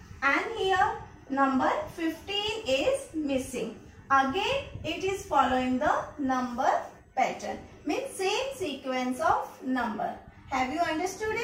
and here number 15 is missing. Again it is following the number pattern means same sequence of number. Have you understood